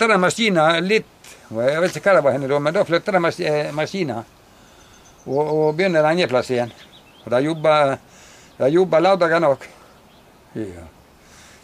de maskina litt vet inte vad det var henne da, men då flyttade de eh, maskina. Og, og begynner andre plass igjen. Og de jobbade jag jobbar lördagarna också. Ja.